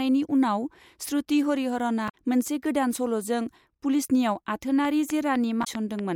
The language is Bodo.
उनाव, श्रुति हरिहरनआ मोनसे गोदान सल'जों पुलिसनियाव आथोनारि जेरानि थिसनदोंमोन।